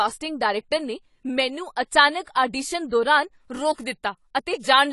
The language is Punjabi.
ਕਾਸਟਿੰਗ ਡਾਇਰੈਕਟਰ ਨੇ ਮੈਨੂੰ ਅਚਾਨਕ ਆਡੀਸ਼ਨ ਦੌਰਾਨ ਰੋਕ ਦਿੱਤਾ ਅਤੇ ਜਾਣ